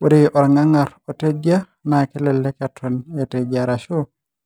ore orngarngar otejia na kelelek eton etejia arashu